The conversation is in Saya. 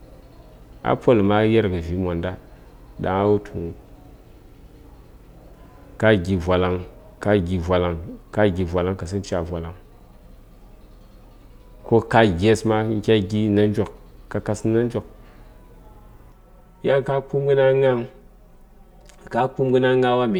a poləm a yer ghə gi: vwalaŋ ka gi: vwalaŋ ko ka gies ma kya ginə nanjyok ka kasni nanjyok ka ku:b ghən a gnawa mai